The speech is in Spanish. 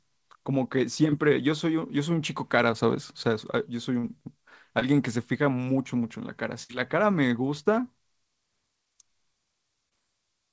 Como que siempre, yo soy un, yo soy un chico cara, ¿sabes? O sea, es- ah, yo soy un alguien que se fija mucho, mucho en la cara. Si la cara me gusta,